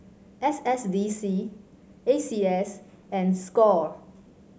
S S D C A C S and Score